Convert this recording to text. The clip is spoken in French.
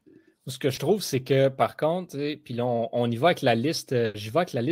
Ce que je trouve, c'est que par contre, puis on, y va avec la liste, euh, j'y vais avec la liste